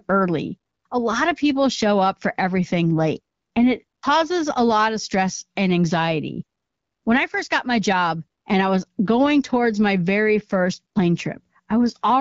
early. A lot of people show up for everything late and it causes a lot of stress and anxiety. When I first got my job and I was going towards my very first plane trip, I was